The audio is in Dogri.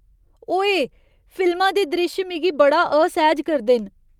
ओऐऽ! फिल्मा दे द्रिश्श मिगी बड़ा असैह्ज करदे न।